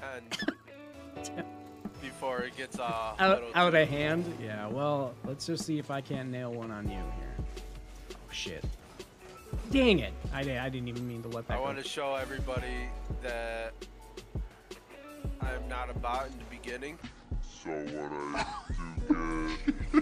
can. before it gets uh, out, out of hand. Yeah, well, let's just see if I can nail one on you here. Oh, shit. Dang it. I, I didn't even mean to let that I go. want to show everybody that I'm not a bot in the beginning. So when I do get...